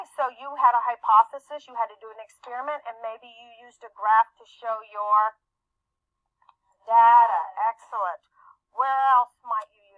so you had a hypothesis, you had to do an experiment, and maybe you used a graph to show your data. Excellent. Where else might you